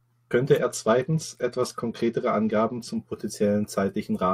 Könnte er zweitens etwas konkretere Angaben zum potenziellen zeitlichen Rahmen